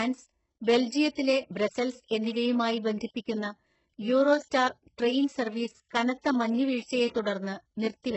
France, ബെൽജിയത്തിലെ Brussels എന്നിവയുമായി ബന്ധിപ്പിക്കുന്ന യൂറോസ്റ്റാർ ട്രെയിൻ സർവീസ് കനത്ത മഞ്ഞുവീഴ്ചയെത്തുടർന്ന് നിർത്തിവച്ചു.